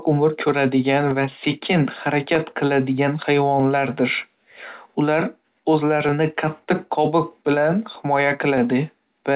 umr ko‘radigan va sekin harakat qiladigan hayvonlardir. Ular o‘zlarini qattiq qobiq bilan himoya qiladi va